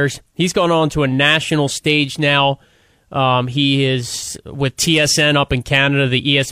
He's gone on to a national stage now. Um, he is with TSN up in Canada, the ESPN